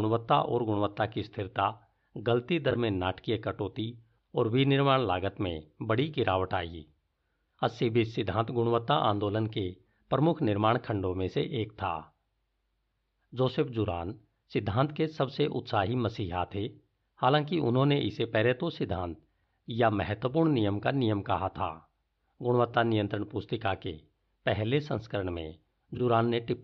गुणवत्ता और गुणवत्ता की स्थिरता गलती दर में नाटकीय कटौती और विनिर्माण लागत में बड़ी गिरावट आई अस्सी बीस सिद्धांत गुणवत्ता आंदोलन के प्रमुख निर्माण खंडों में से एक था जोसेफ जुरान सिद्धांत के सबसे उत्साही मसीहा थे हालांकि उन्होंने इसे पैरेतो सिद्धांत या महत्वपूर्ण नियम का नियम कहा था गुणवत्ता नियंत्रण पुस्तिका के पहले संस्करण में जुरान ने